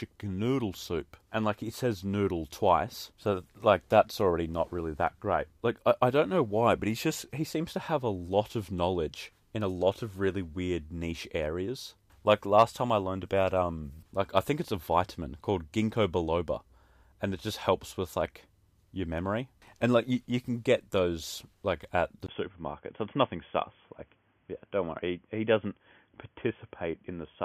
chicken noodle soup. And like he says noodle twice, so like that's already not really that great. Like, I, I don't know why, but he's just, he seems to have a lot of knowledge in a lot of really weird niche areas. Like last time I learned about um like I think it's a vitamin called ginkgo biloba and it just helps with like your memory. And like you, you can get those like at the supermarket, so it's nothing sus. Like yeah, don't worry, he, he doesn't participate in the